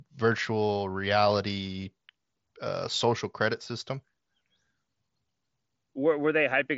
virtual reality uh, social credit system. Were, were they hyping